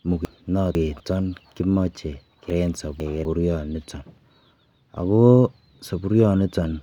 muket notonnkimache kekeren saburioniton ako saburiot niton